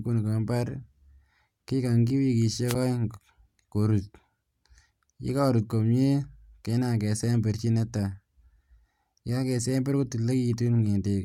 imbar kegonji wikisiek oeng korut yekorut komie kesemberji netai ye kakesember kotililekitun ngendek